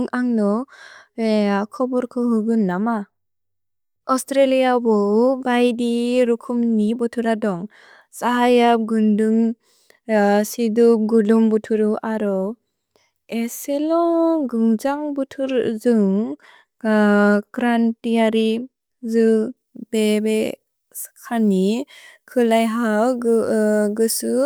नुन्ग् अन्ग्नो कोबुर्कु हुगुन् नम। औस्त्रलिअ बु बैदि रुकुम् नि बुतुरदोन्ग्। सहय गुन्दुन्ग् सिदु गुदुन्ग् बुतुरु अरो। एसेलो गुन्ग्जन्ग् बुतुर् द्जुन्ग् क्रन्तिअरि द्जु बेबे स्कनि कुलै हओ गुसु